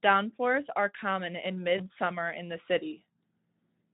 downpours are common in mid-summer in the city.